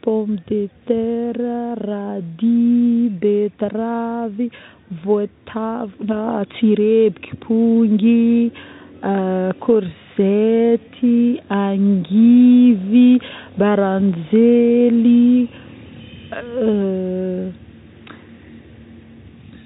pomme de tera ,radis, betravy, voatavo na tsirebika, pongy, corzety, angivy, baranjely